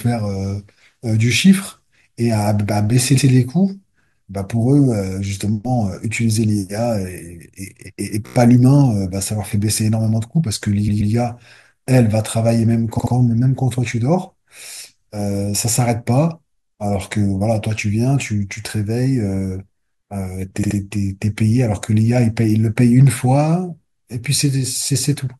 faire euh, euh, du chiffre et à, bah, baisser les coûts. Bah, pour eux, euh, justement, euh, utiliser l'IA et, et- et- et pas l'humain, euh, bah, ça leur fait baisser énormément de coûts parce que l'IA, elle, va travailler même quand, même quand toi tu dors. Euh, ça s'arrête pas. Alors que voilà, toi tu viens, tu, tu te réveilles, euh, euh, t'es, t'es- t'es payé, alors que l'IA, il paye, il le paye une fois, et puis c'est c'est- c'est tout.